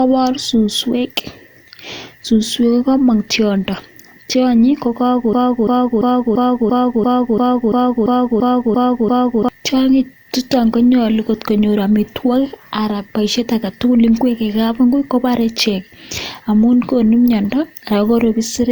kogobor suswek, suswek kokomong tiondo. Tionyo kogacher Chuton konyolu ngot konyor amitwogk anan ko boisiet age tugul; ingwek en kapungui kobore ichek, amun konu miondo ak kogeny isirek